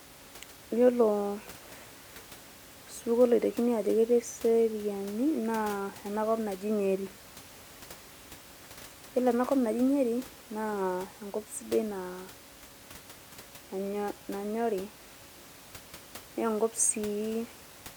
Yilolo osupuko loitekini aajo ketii eseriani naa ena kop naji Nyeri. Yiolo ena kop naji Nyeri naa enkop sidai naa nanyori. Naa enkop sii